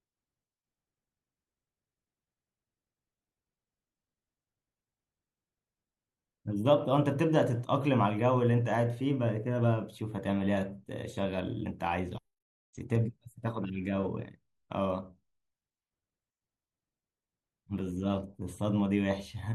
بالظبط اه انت بتبدأ تتأقلم على الجو اللي انت قاعد فيه بعد كده بقى بتشوف هتعمل ايه تشغل اللي انت عايزه تبدأ بس تاخد على الجو يعني اه بالظبط الصدمة دي وحشة